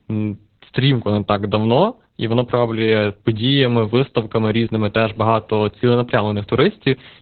стрімко не так давно, і воно приваблює подіями, виставками різними теж багато ціленапрямлених туристів,